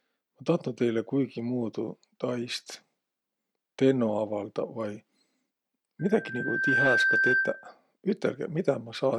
tahtnu teile kuigimuudu taa iist tenno avaldaq vai midägi nigu ti hääs ka tetäq. Ütelgeq, midä a saa